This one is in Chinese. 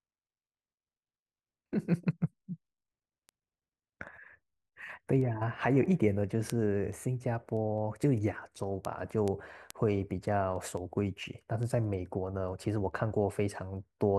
对呀，还有一点呢，就是新加坡就亚洲吧，就会比较守规矩。但是在美国呢，其实我看过非常多